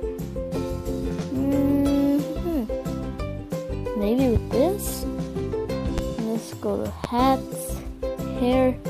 -hmm. Maybe with this. Let's go to hats, hair.